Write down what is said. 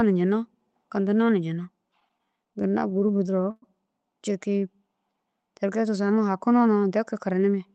na ñana? Hakintina na ñana? Ginna gûrubu duro ciki ti kee tigisoo amma hakinoo na deki karanime